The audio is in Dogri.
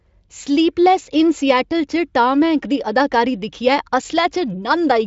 स्लीपलैस्स इन सिएटल' च टाम हैंक दी अदाकारी दिक्खियै असलै च नंद आई